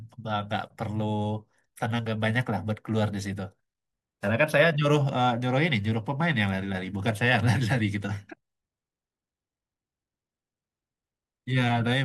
nggak perlu tenaga banyak lah buat keluar di situ. Karena kan saya nyuruh eh, nyuruh ini nyuruh pemain yang lari-lari bukan saya yang lari-lari gitu. Iya, tapi